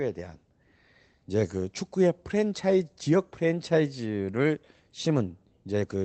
대한 이제 그 축구의 프랜차이즈 지역 프랜차이즈를 심은 이제 그